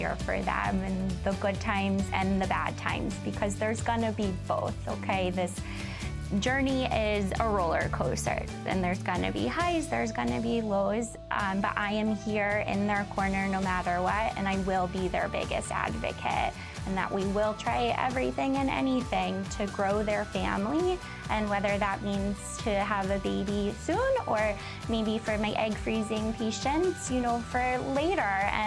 here for them in the good times and the bad times because there's gonna be both, okay? This journey is a roller coaster, and there's gonna be highs, there's gonna be lows, um, but I am here in their corner no matter what, and I will be their biggest advocate, and that we will try everything and anything to grow their family, and whether that means to have a baby soon or maybe for my egg freezing patients, you know, for later. And